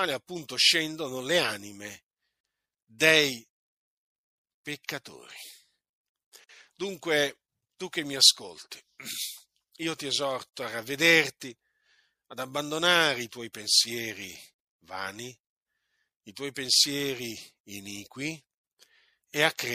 appunto scendono le anime dei peccatori. Dunque, tu che mi ascolti, io ti esorto a ravvederti, ad abbandonare i tuoi pensieri vani, i tuoi pensieri iniqui e a